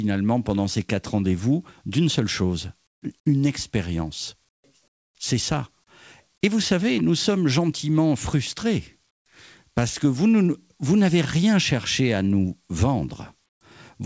finalement pendant ces quatre rendez-vous d'une seule chose, une expérience. C'est ça. Et vous savez, nous sommes gentiment frustrés parce que vous, vous n'avez rien cherché à nous vendre.